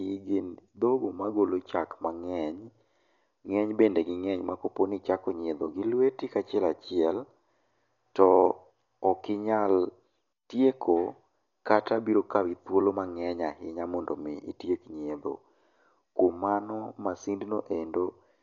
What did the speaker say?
gin dhok magolo chák mang'eny, ng'eny bende ging'eny makichako nyiedho. Kichako nyiedho gi lweti ka chiel achiel to ok inyal tieko kata biro kawi thuolo mang'eny ahinya mondo mi itiek nyiedho. Kuom man masind no endo